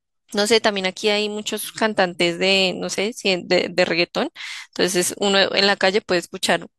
no sé, también aquí hay muchos cantantes de, no sé, si en- de, de reggaetón. Entonces, uno en la calle puede escuchar